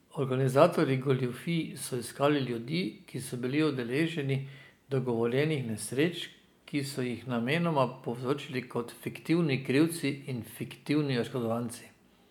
Organizatorji goljufij so iskali ljudi, ki so bili udeleženci dogovorjenih nesreč, ki so jih namenoma povzročili kot fiktivni krivci in fiktivni oškodovanci.